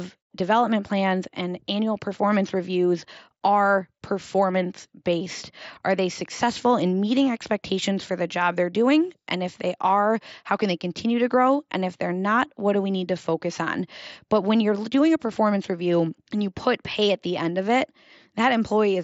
development plans and annual performance reviews are performance based. Are they successful in meeting expectations for the job they're doing? And if they are, how can they continue to grow? And if they're not, what do we need to focus on? But when you're doing a performance review and you put pay at the end of it, that employee is